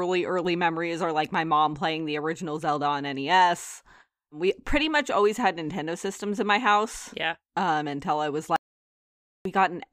early, early memories are like my mom playing the original Zelda on NES. We pretty much always had Nintendo systems in my house. Yeah. Um, until I was like, we got an